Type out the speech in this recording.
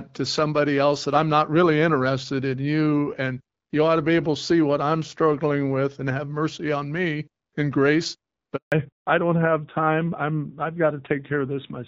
to somebody else that I'm not really interested in you. And you ought to be able to see what I'm struggling with and have mercy on me and grace. But I, I don't have time. I'm, I've got to take care of this